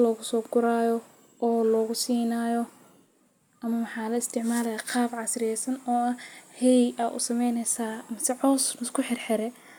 loogu soo qorayo oo loogu siinaayo ama ma xal u isticmaaley qaab casri ah? San oo ah hay u sameeyay saar, cusub isku xirxirey